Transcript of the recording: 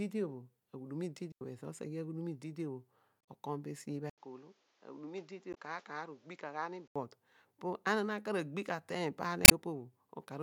aghudum ididi bho ezo eseghe aghudum ididi bho otuom aghudum esi bho olo aghudum idi kar kar ugbua gha kedio ana ateeny pa aleeni opo bho okar